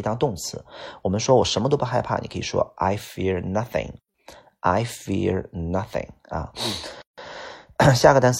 当动词。我们说，我什么都不害怕，你可以说 I fear nothing, I fear nothing。啊，下个单词